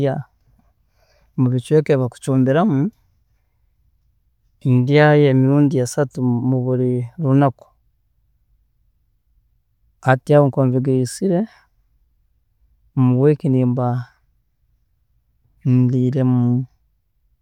mubicweeka ebi ebibakucumbiramu, ndaayo emirundi esatu muburi lunaku, hati aho obu nkuba mbigaisire, mu week nimba ndiiremu